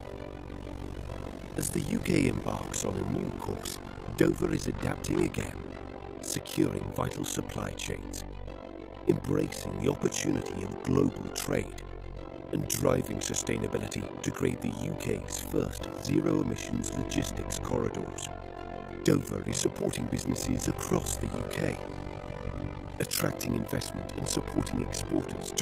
As the UK embarks on a new course, Dover is adapting again, securing vital supply chains, embracing the opportunity of global trade, and driving sustainability to create the UK's first zero-emissions logistics corridors. Dover is supporting businesses across the UK, attracting investment and supporting exporters to